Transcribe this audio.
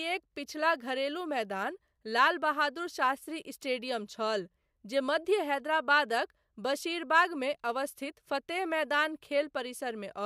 पछिला घरेलू मैदान लाल बहादुर शास्त्री स्टेडियम छल जे मध्य हैदराबादक बशीरबागमे अवस्थित फतेह मैदान खेल परिसरमे